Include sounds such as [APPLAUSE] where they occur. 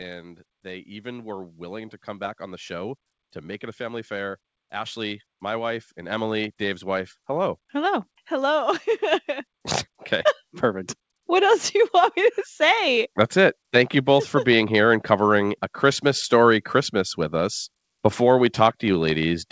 and they even were willing to come back on the show to make it a family fair. Ashley, my wife, and Emily, Dave's wife, hello. Hello. Hello. [LAUGHS] [LAUGHS] okay. Perfect what else do you [LAUGHS] want me to say? That's it. Thank you both for being here and covering a Christmas story Christmas with us. Before we talk to you, ladies,